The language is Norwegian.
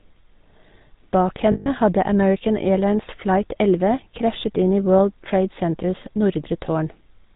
Bak henne hadde American Airlines Flight 11 krasjet inn i World Trade Centers nordre tårn.